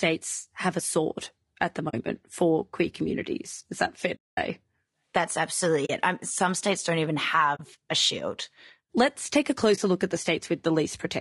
states have a sword at the moment for queer communities. Is that fair say? That's absolutely it. Um, some states don't even have a shield. Let's take a closer look at the states with the least